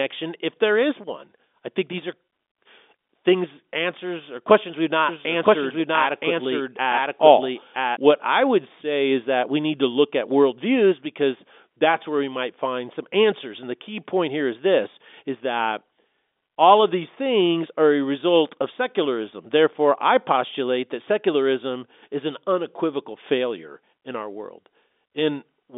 connection if there is one? I think these are things, answers, or questions we've not answered adequately at all. What I would say is that we need to look at worldviews because that's where we might find some answers. And the key point here is this is that all of these things are a result of secularism. Therefore, I postulate that secularism is an unequivocal failure in our world. And